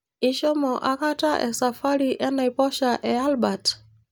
Ishomo akata esafari enaiposha e Albert?